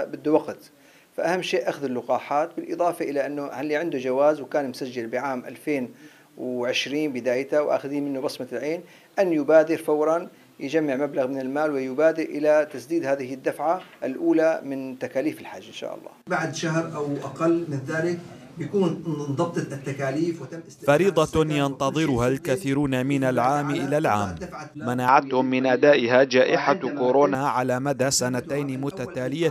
بده وقت فأهم شيء أخذ اللقاحات بالإضافة إلى أنه اللي عنده جواز وكان مسجل بعام 2020 بدايتها وأخذين منه بصمة العين أن يبادر فورا يجمع مبلغ من المال ويبادر إلى تسديد هذه الدفعة الأولى من تكاليف الحج إن شاء الله بعد شهر أو أقل من ذلك بيكون انضبطت التكاليف وتم فريضة ينتظرها الكثيرون من العام إلى العام منعتهم من أدائها جائحة كورونا على مدى سنتين متتاليتين